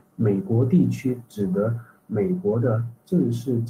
美国地区指的美国的正式